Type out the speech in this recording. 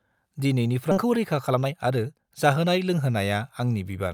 दिनैनिफ्राय, नोंखौ रैखा खालामनाय आरो जाहोनाय लोंहोनाया आंनि बिबान।